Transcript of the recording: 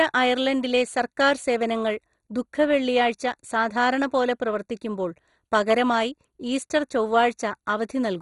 അയർലണ്ടിലെ സർക്കാർ സേവനങ്ങൾ ദുഃഖവെള്ളിയാഴ്ച സാധാരണപോലെ പ്രവർത്തിക്കുമ്പോള്‍ പകരമായി ഈസ്റ്റര്‍ ചൊവ്വാഴ്ച അവധി